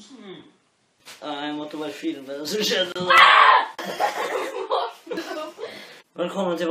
Ja, jeg måtte bare filme det som skjedde da. Velkommen